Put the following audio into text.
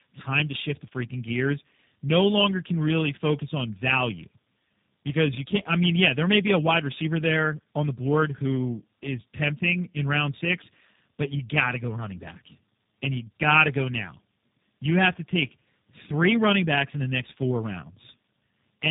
time to shift the freaking gears. No longer can really focus on value because you can't. I mean, yeah, there may be a wide receiver there on the board who is tempting in round six, but you got to go running back and you got to go now. You have to take three running backs in the next four rounds. And